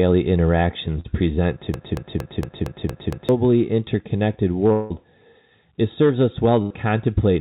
daily interactions present to globally interconnected world, it serves us well to contemplate